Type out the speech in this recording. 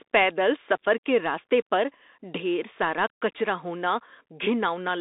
پیدل سفر کے راستے پر ڈھیر سارا کچرا ہونا گھناؤنا